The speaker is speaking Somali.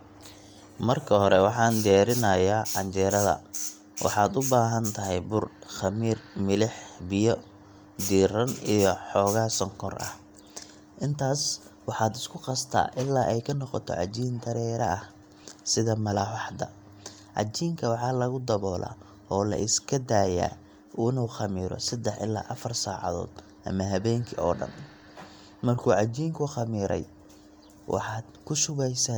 Marka hore, waxaan diyaarinaynaa canjeerada. Waxaad u baahan tahay bur, khamiir, milix, biyo diirran iyo xoogaa sonkor ah. Intaas waad isku qastaa ilaa ay ka noqoto cajiin dareere ah, sida malawaxda. Cajiinka waxaa lagu daboolaa oo la iska daayaa inuu khamiiro seddax ilaa afar saacadood ama habeenkii oo dhan. Markuu cajiinku khamiiray, waxaad ku shubaysaa